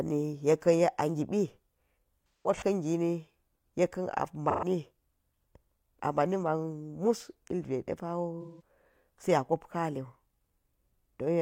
ɗani yekkan yek a gipt na̱ botla̱r ka̱n gini yekka̱ a ma̱ni, amani ma̱n nus iljiwai depa̱wo sa̱ya̱ kop ka̱liklu don